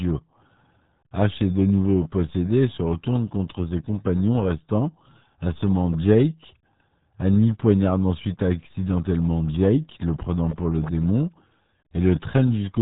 Joe. H est de nouveau possédé et se retourne contre ses compagnons restants, assommant Jake. Annie poignarde ensuite accidentellement Jake, le prenant pour le démon, et le traîne jusqu'au